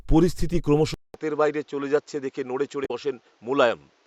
পরিস্থিতি ক্রমশঃ হাতের বাইরে চলে যাচ্ছে দেখে নড়েচড়ে বসেন মুলায়ম